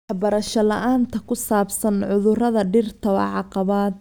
Waxbarasho la'aanta ku saabsan cudurrada dhirta waa caqabad.